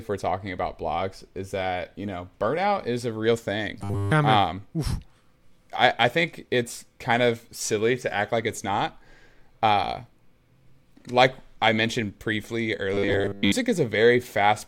if we're talking about blogs is that you know burnout is a real thing oh yeah man. um Oof. I, I think it's kind of silly to act like it's not uh like I mentioned briefly earlier, music is a very fast